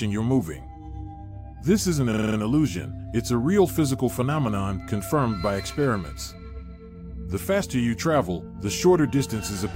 you're moving. This isn't an illusion, it's a real physical phenomenon confirmed by experiments. The faster you travel, the shorter distances